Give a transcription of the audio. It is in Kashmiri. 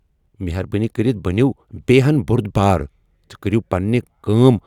مہربٲنی کٔرتھ بٔنِو بییہِ ہَن بورُدبار تہٕ کٔرِو پننہِ کٲم